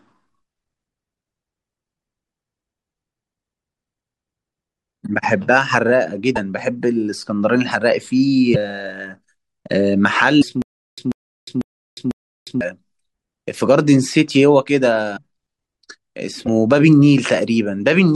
بحبها حراقة جدا بحب الاسكندراني الحراق في آه، آه، محل اسمه في جاردن سيتي هو كده اسمه باب النيل تقريبا باب